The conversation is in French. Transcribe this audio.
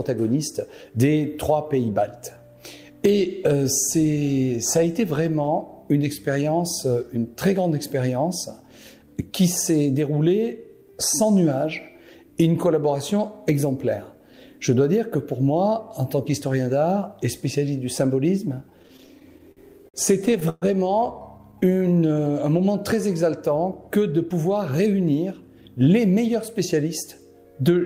protagonistes des trois pays baltes. Et euh, c'est ça a été vraiment une expérience, une très grande expérience, qui s'est déroulée sans nuages et une collaboration exemplaire. Je dois dire que pour moi, en tant qu'historien d'art et spécialiste du symbolisme, c'était vraiment euh, un moment très exaltant que de pouvoir réunir les meilleurs spécialistes de